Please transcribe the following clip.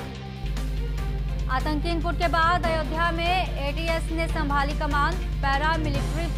आतंकी इनपुट के बाद अयोध्या में एटीएस ने संभाली कमान पैरा मिलिट्री